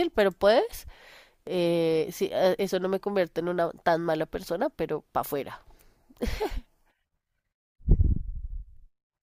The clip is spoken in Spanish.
pero puedes. Eh, sí, eh, eso no me convierte en una tan mala persona, pero para afuera.